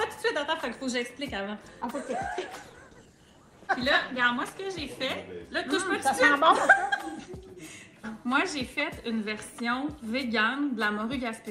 pas tout de suite, attends, faut que j'explique avant. Ah, Pis là, regarde, ben, moi, ce que j'ai fait. Là, touche hmm, pas ça sent bon, Moi, j'ai fait une version vegan de la morue gaspésienne,